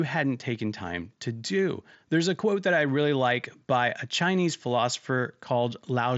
hadn't taken time to do. There's a quote that I really like by a Chinese philosopher called Lao